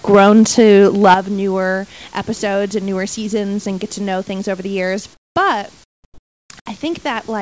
grown to love newer episodes and newer seasons and get to know things over the years. But I think that